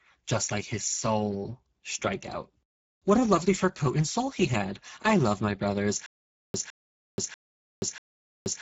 just like his soul. Strikeout. What a lovely fur coat and soul he had! I love my brothers.